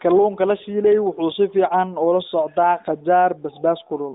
Kalluunka la shiilay wuxuu si fiican ula socdaa qajaar basbaas kulul.